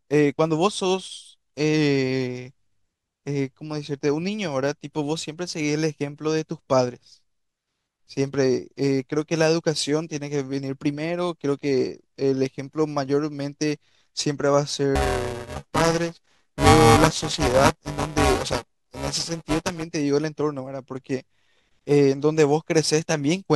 eh, cuando vos sos, eh, eh, ¿cómo decirte? Un niño, ¿verdad? Tipo, vos siempre seguís el ejemplo de tus padres. Siempre, eh, creo que la educación tiene que venir primero, creo que el ejemplo mayormente siempre va a ser los padres, luego la sociedad en donde, o sea, en ese sentido también te digo el entorno, ¿verdad? Porque eh, en donde vos creces también